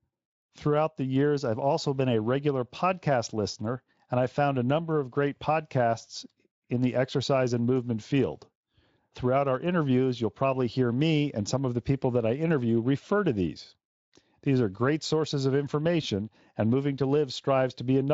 Throughout the years, I've also been a regular podcast listener, and I found a number of great podcasts in the exercise and movement field. Throughout our interviews, you'll probably hear me and some of the people that I interview refer to these. These are great sources of information, and Moving to Live strives to be